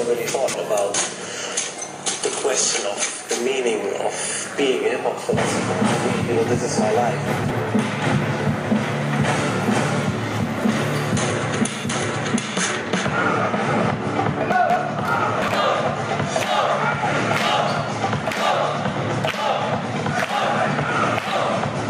really thought about the question of the meaning of being a hip hop philosopher. You know, this is my life.